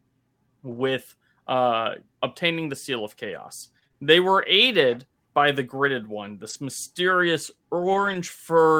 with uh, obtaining the Seal of Chaos. They were aided by the Gridded One, this mysterious orange furred